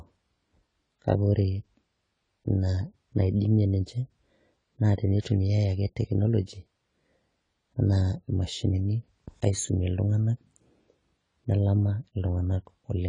kake ore ina naidimie ninche naa tenitumie ake technology enaa imashinini aisumie iltung'anak nelama iltung'anak oleng.